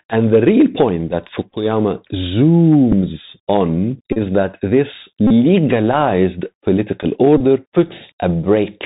And the real point that Fukuyama zooms on is that this legalized political order puts a brake